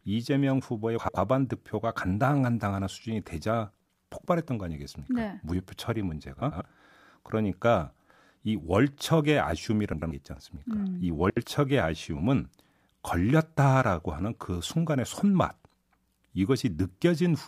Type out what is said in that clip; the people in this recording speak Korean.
이재명 후보의 과반 득표가 간당간당하는 수준이 되자 폭발했던 거 아니겠습니까? 네. 무효표 처리 문제가. 그러니까 이 월척의 아쉬움이라는 게 있지 않습니까? 음. 이 월척의 아쉬움은 걸렸다라고 하는 그 순간의 손맛 이것이 느껴진